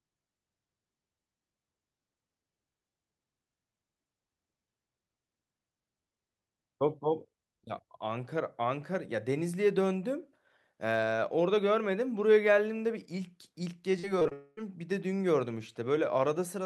Yok yok. Ya Ankara Ankara ya Denizli'ye döndüm. Ee, orada görmedim. Buraya geldiğimde bir ilk ilk gece görmüştüm. Bir de dün gördüm işte. Böyle arada sırada